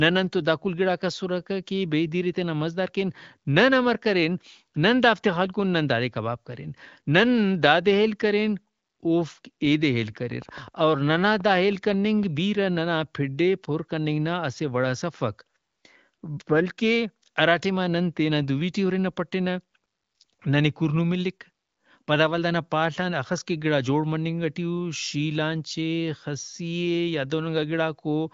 نہ ننتو دا کل گڑاک اسرکہ کہ بے دیرئے تینا مزہ دار کین نن امر کرین نن دافتے خلکُن نن دادے کباب کرین نن دادے ہیل کرین اوفک ایدے ہیل کریر اور ننا دا ہیل کننگ بیرہ ننا پھڈ ئے پُر کننگ نا اسہ وڑ ئس افک بلکہ ہرا ٹائما نن تینا دُوی ٹی ہُرنہ پٹنہ ننے کُرنو ملک پدا ولدا نا پال آن ہخس کہ گڑا جوڑ مننگ ٹی او شیلانچ اے خسۤی اے یا دہننگا گڑاکو